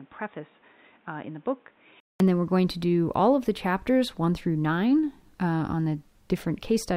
the preface uh, in the book. And then we're going to do all of the chapters, one through nine, uh, on the different case